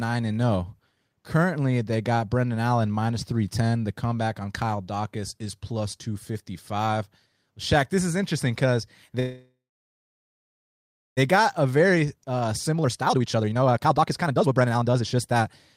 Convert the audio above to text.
9 and 0. Currently, they got Brendan Allen minus 310. The comeback on Kyle Daukaus is plus 255. Shaq, this is interesting because they got a very uh, similar style to each other. You know, uh, Kyle Daukaus kind of does what Brendan Allen does. It's just that